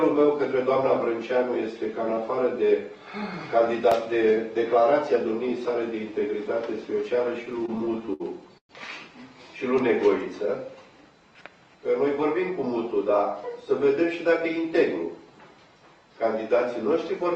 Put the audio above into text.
meu către doamna Brânceanu este ca în afară de, candidat, de declarația domniei sale de integritate socială și lui Mutu și lui Negoiță, că noi vorbim cu Mutu, dar să vedem și dacă e integru. Candidații noștri vor